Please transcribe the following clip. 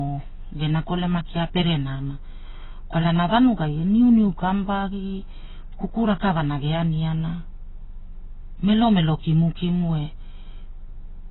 gena kolema kia pere nama. Kwalana vanugai wa niu niu kamuvagi, kuku rakavana geaniana, melo melo kimu kimu e,